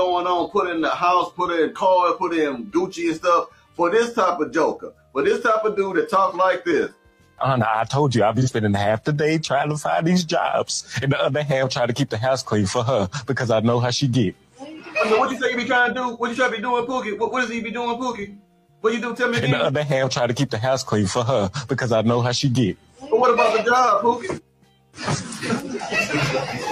going on, put in the house, put in car, put in Gucci and stuff for this type of joker, for this type of dude that talks like this. I told you I'll be spending half the day trying to find these jobs, and the other half trying to keep the house clean for her because I know how she get. So what you say you be trying to do? What you try to be doing, Pookie? What, what does he be doing, Pookie? What you do? Tell me. Again. And the other hand, try to keep the house clean for her because I know how she get. But what about the job, Pookie?